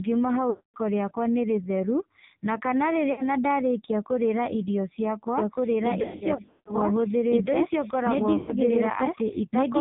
ngiuma hau riko rĩakwa nĩ rĩtheru, na kana rĩrĩa ona ndarĩkia kũrĩra irio ciakwa, indo icio ngoragwo hũthĩrĩte, nĩ ndigagĩrĩra atĩ